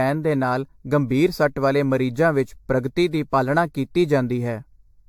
ਦੇ ਨਾਲ ਗੰਭੀਰ ਸੱਟ ਵਾਲੇ ਮਰੀਜ਼ਾਂ ਵਿੱਚ, ਪ੍ਰਗਤੀ ਦੀ ਪਾਲਣਾ ਕੀਤੀ ਜਾਂਦੀ ਹੈ।